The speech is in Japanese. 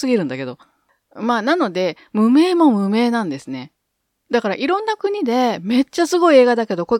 すぎるんだけど。まあ、なので、無名も無名なんですね。だからいろんな国でめっちゃすごい映画だけど、これ